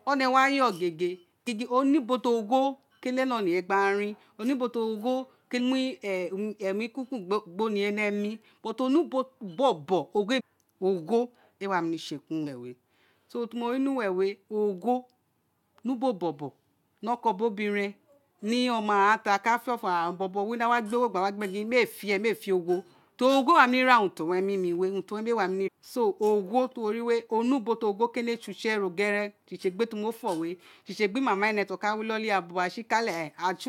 one wa yo kélé leghe gba rin one ubo ti ogho kele mu emi tuntun but one ubo bobo ti ogho éè ogho éè wa némi sé urun ki urun uwe wé so urun ti mo ri ni uwe wé ogho ni ubo bobo mi oko biri obiren ni oma gha nti aka fe ofo ghan bobo a wa gbé ogho gba mu gbe owa gin méè féè méè fe ogho ogho éè wa némi ra urun ti o nei emi wé ogho éè némi so ogho ti wo ri wé one ubo ti ogho kélé sé use ro gerere sisi égbé ti ruo fọ wé sisi egbe mama ene ti oka sikale ni inoli aghan sikale aghan si